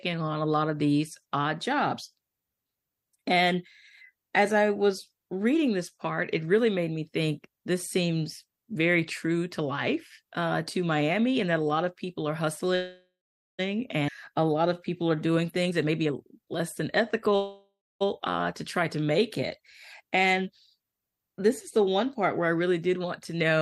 on a lot of these odd jobs. And as I was reading this part, it really made me think this seems very true to life uh, to Miami, and that a lot of people are hustling and a lot of people are doing things that may be a, less than ethical uh, to try to make it. And this is the one part where I really did want to know